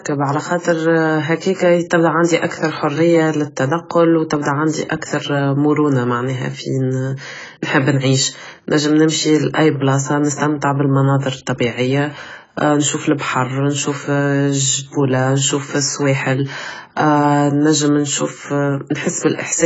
على خاطر هكاكا يطلع عندي الحرية للتنقل و تبدا عندي اكثر مرونة معناها في انو نحب نعيش نجم نمشي ل اي بلاصة نستمتع بالمناظر الطبيعية نشوف البحر نشوف الجبولة نشوف السواحل نجم نشوف نحس بالاحساس